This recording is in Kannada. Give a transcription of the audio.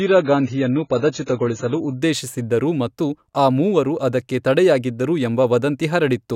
ಇಂದಿರಾ ಗಾಂಧಿಯನ್ನು ಪದಚ್ಯುತಗೊಳಿಸಲು ಉದ್ದೇಶಿಸಿದ್ದರು ಮತ್ತು ಆ ಮೂವರು ಅದಕ್ಕೆ ತಡೆಯಾಗಿದ್ದರು ಎಂಬ ವದಂತಿ ಹರಡಿತ್ತು.